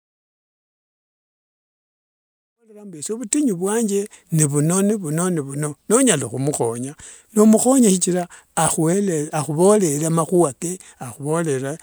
transparent nari nde vutinyu nakhuvorera mbu esie ovutinyu vwange novuno nevuno nevuno nonyala khumukhonya nomukhonya shichira akhuvorere amahua ke akhuvorere